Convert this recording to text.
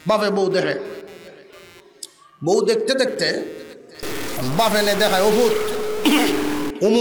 বাপে বউ দেখে বউ দেখতে দেখতে বাপে নে দেখায় অভূত